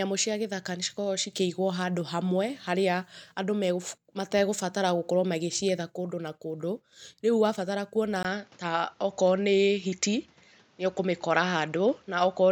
nyamũ cia gĩthaka nĩcikoragũo cikĩigũo handũ hamwe harĩa andũ metegũbatara gũkorũo magĩcietha kũndũ na kũndũ rĩu wabatara kũona ta okorũo nĩ hiti nĩ ũkũmĩkora handũ na okorũo